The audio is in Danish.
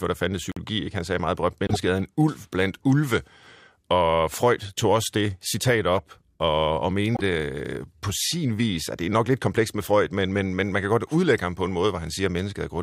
før der fandtes psykologi, ikke? han sagde meget berømt, mennesket er en ulv blandt ulve. Og Freud tog også det citat op og, og mente på sin vis, at det er nok lidt komplekst med Freud, men, men, men man kan godt udlægge ham på en måde, hvor han siger, at mennesket er